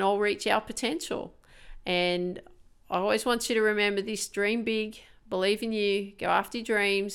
all reach our potential. And I always want you to remember this dream big, believe in you, go after your dreams,